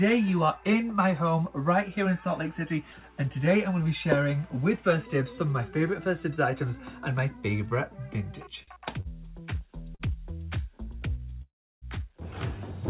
you are in my home right here in Salt Lake City and today I'm going to be sharing with First Dibs some of my favourite First Dibs items and my favourite vintage.